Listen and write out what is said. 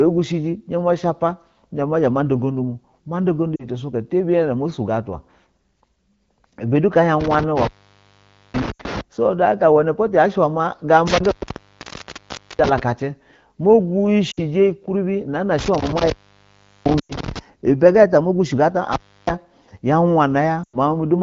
sushɛ jɛ izha ma shapa mazha mada ugundu, mu ma da ugudu tu suka ta biya na ama sugo atwa ɛ ba du ka sabo do naka tundu haka gamba ka cin ma gushɛ ɛ ukurɛ bɛ una a yawana yam au mimɛ, do